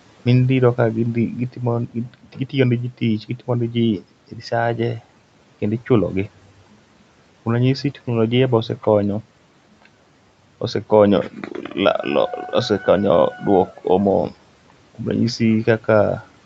mi in idhi iyudo ka gidhi gitiyo ne ji gitimo ne ji risaje kendi chulo gi. Kuom ranyisi teknolojia bo sekonyo, osekonyo la lo, osekonyo duoko mo kuom rayisi kaka